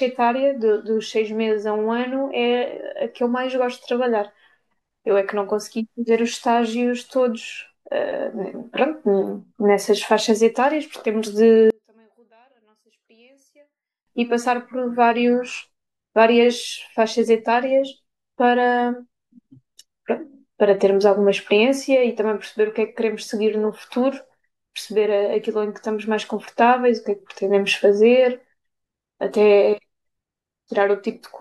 etária do- dos seis meses a um ano é a que eu mais gosto de trabalhar. Eu é que não consegui fazer os estágios todos, eh, pronto, n- nessas faixas etárias, porque temos de também rodar a nossa experiência e passar por vários, várias faixas etárias para, pronto, para termos alguma experiência e também perceber o que é que queremos seguir no futuro perceber aquilo em que estamos mais confortáveis, o que é que pretendemos fazer, até tirar o tipo de